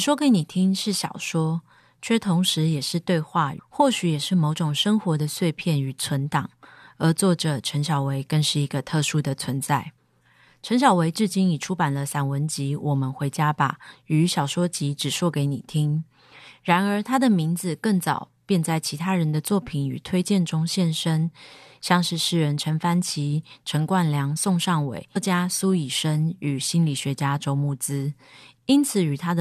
说给你听是小说，却同时也是对话或许也是某种生活的碎片与存档。而作者陈小维更是一个特殊的存在。陈小维至今已出版了散文集《我们回家吧》与小说集《只说给你听》，然而他的名字更早便在其他人的作品与推荐中现身，像是诗人陈帆奇、陈冠良、宋尚伟。家苏以生与心理学家周牧兹，因此与他的